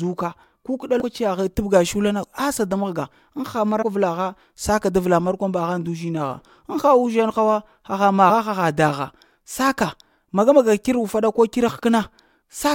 zuka, kukəɗa lokacya ha tabga shula na assa da mahga,? Haha marakwa arla ha saka da vla markwan mhaha nduzh naha ŋ ha uzhinha wa, haha maha, haha daha saka, maga-maga tr ufaɗa ko tr h kəna